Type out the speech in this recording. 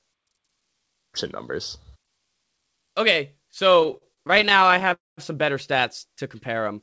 numbers. Okay, so right now I have some better stats to compare him.